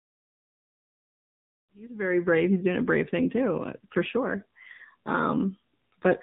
Um, so yeah, so he's he's very brave. He's doing a brave thing too, uh, for sure. Um, but